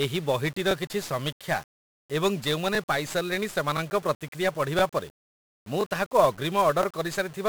ଏହି ବହିଟିର କିଛି ସମୀକ୍ଷା ଏବଂ ଯେଉଁମାନେ ପାଇସାରିଲେଣି ସେମାନଙ୍କ ପ୍ରତିକ୍ରିୟା ପଢ଼ିବା ପରେ, ମୁଁ ତାହାକୁ ଅଗ୍ରିମ ଅର୍ଡର କରିସାରିଥିବାରୁ